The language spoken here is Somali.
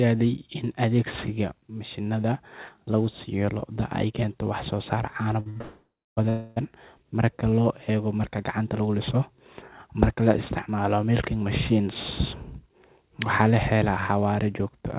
ogaaday in adeegsiga mashiinnada lagu liso lo’da ay keento wax-soo-saar caano badan marka loo eego marka gacanta lagu liso. Marka la isticmaalo milking machines, waxaa la helaa xawaare joogto